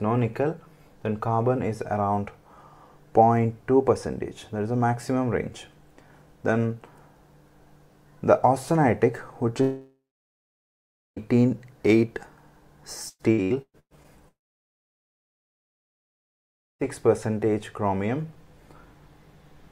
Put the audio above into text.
no nickel then carbon is around 0.2 percentage that is a maximum range then the austenitic which 188 steel 26 percentage chromium